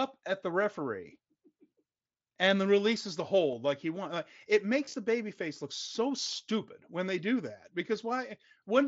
up at the referee and then releases the hold like he wants. It makes the babyface look so stupid when they do that because why wouldn't